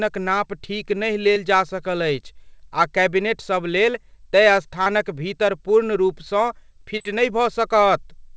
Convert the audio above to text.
नाप ठीक नहि लेल जा सकल अछि आ कैबिनेट सब लेल तय स्थानक भीतर पूर्ण रूपसँ फिट नहि भऽ सकत।